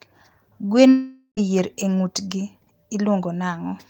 gwen yier e ngutgi iluongo nango?